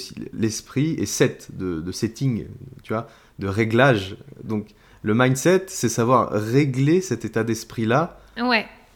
aussi l'esprit et set de, de setting, tu vois de réglage. Donc, le mindset, c'est savoir régler cet état d'esprit-là. Ouais.